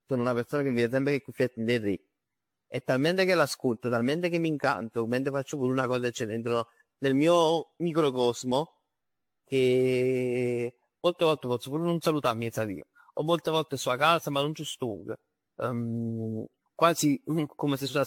sono una persona ca vive semp co 'e cuffiett dint 'e recchie. E talmente che l'ascolto, talmente che mi incanto mentre faccio pure una cosa accedo dentro nel mio microcosmo e molte volte pozz pur nun salutà miezz 'a vij. O molte volte stong 'a cas ma nun ci stong. Quasi come se usassi